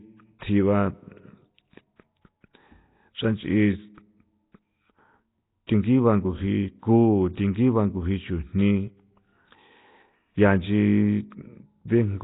tji ba xran nch'i thi ngiva nguji ku thi ngiva nguji chujni ya nchi the jngu